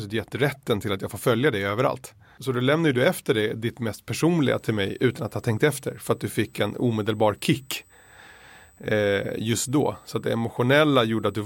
plötsligt gett rätten till att jag får följa dig överallt. Så då lämnar du efter dig ditt mest personliga till mig utan att ha tänkt efter för att du fick en omedelbar kick eh, just då. Så att det emotionella gjorde att du